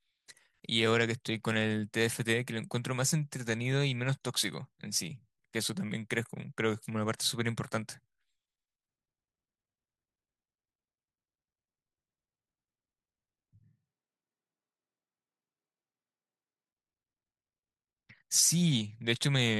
Y ahora que estoy con el TFT, que lo encuentro más entretenido y menos tóxico en sí, que eso también creo, creo que es como una parte súper importante. Sí, de hecho